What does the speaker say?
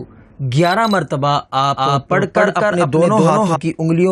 ग्यारह मरतबा आप पढ़कर अपने दोनों हाथों की उंगलियों